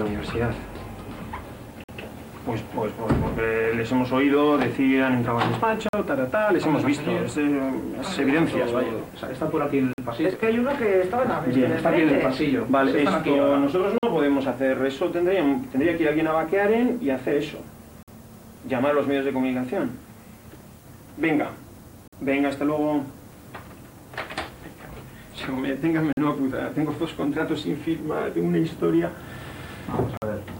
la universidad. Pues, pues, pues les hemos oído, decir han entrado al despacho, tal, tal, les hemos visto. Es, evidencia. evidencias, vaya. Está por aquí en el pasillo. Es que hay uno que estaba en la mesa. está aquí en el pasillo. Vale, esto, nosotros no podemos hacer eso. Tendría, tendría que ir alguien a vaquearen y hacer eso. Llamar a los medios de comunicación. Venga, venga, hasta luego. Venga, se me tenga Tengo dos contratos sin firmar, tengo una historia a ver.